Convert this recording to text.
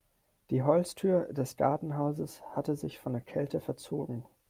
Die Holztür des Gartenhauses hatte sich von der Kälte verzogen